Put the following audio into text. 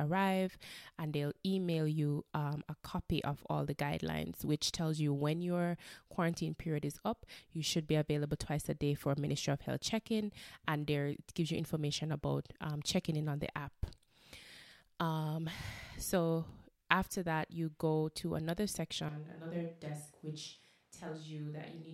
arrive and they'll email you um, a copy of all the guidelines, which tells you when your quarantine period is up. You should be available twice a day for a Ministry of Health check in and there, it gives you information about um, checking in on the app. Um, so after that, you go to another section, another desk, which tells you that you need